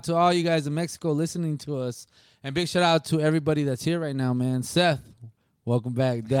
to all you guys in Mexico listening to us. And big shout out to everybody that's here right now, man. Seth, welcome back,